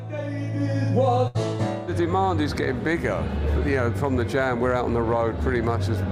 The demand is getting bigger. You know, From the Jam, we're out on the road pretty much as,